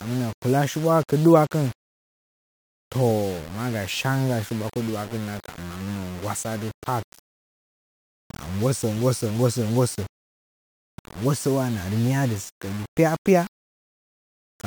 hma mɨnə kʊa shiɓʊa kɨdɨʊakɨn toh maga shanga shiɓwa kɨdɨwa kɨnnətham hɨnma nggwassadɨ pat hɨna nggosə nggosə hɨnə nggosəula hɨna rɨnggyadi sɨkəgi pyapyah ka